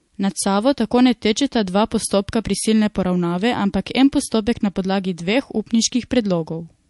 Nad Savo tako ne tečeta dva postopka prisilne poravnave, ampak en postopek na podlagi dveh upniških predlogov.